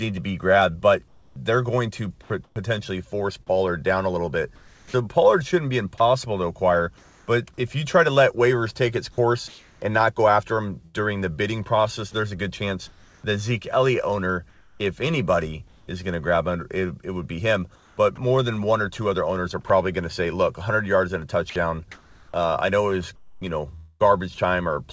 need to be grabbed. But they're going to pr- potentially force Pollard down a little bit. So Pollard shouldn't be impossible to acquire. But if you try to let waivers take its course and not go after him during the bidding process, there's a good chance that Zeke Elliott owner, if anybody, is going to grab under it, it would be him. But more than one or two other owners are probably going to say, "Look, 100 yards and a touchdown. Uh, I know it was you know garbage time or